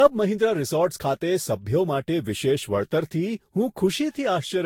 club Mahindra resorts ખાતે સભ્યો માટે વિશેષ વળતરથી હું ખુશીથી